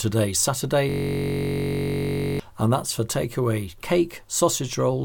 today, Saturday, and that's for takeaway cake, sausage rolls,